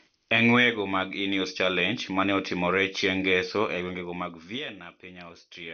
E ng`weyogo mag Ineos Challenge ma ne otimore chieng` ngeso e gwenge ma Vienna piny Austria.